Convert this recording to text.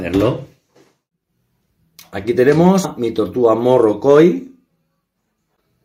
verlo. Aquí tenemos a mi tortuga morrocoy.